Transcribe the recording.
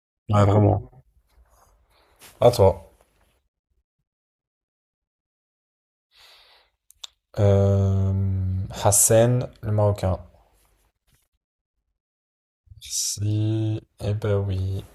Ouais, vraiment. À toi. Euh, Hassan, le Marocain. Si, eh ben oui.